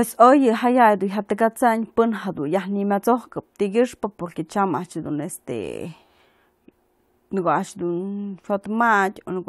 Pues oy yë jaya'ay jya takat'sanyë pën jedun yaj nëmyat'sokëp tykyëxpë porque tyam a'ax dun este, në ko'o a'ax dun jyotmadyë o në